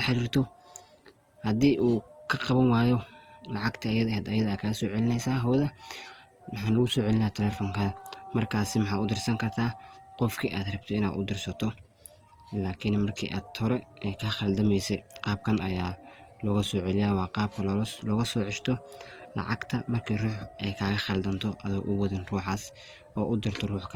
xariirto . Haddii uu ka qawanwaayolacagti ayada aheyd ayada ka qawaneysaa hawada oo kusoo celineysaa talafankaada